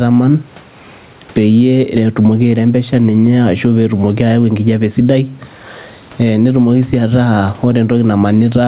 aitama, peyie etumoki airembesha ninye ashuu pee tumoki aawo engijape sidai, netumoki sii ataa ore entoki namanita